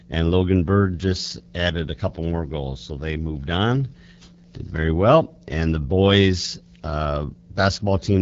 and Logan Bird just added a couple more goals. So they moved on, did very well. And the boys' uh, basketball team